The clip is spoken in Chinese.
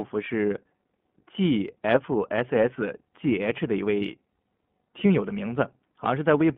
福，是 GFSsGH 的一位听友的名字，好像是在微